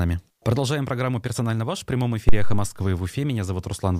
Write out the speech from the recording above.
нами. Продолжаем программу «Персонально ваш» в прямом эфире «Эхо Москвы» в Уфе. Меня зовут Руслан